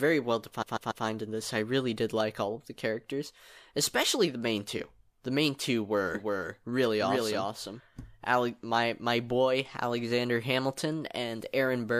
very well defined in this. I really did like all of the characters, especially the main two. The main two were really awesome. Ale- my my boy Alexander Hamilton and Aaron